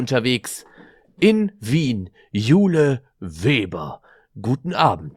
unterwegs in Wien Jule Weber. Guten Abend.